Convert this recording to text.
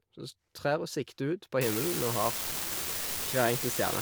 Så s trer hun, sikter ut på himmelen og har hver enkel stjerne.